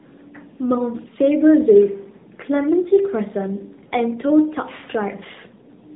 Mount Faber Loop Clementi Crescent and Toh Tuck Drive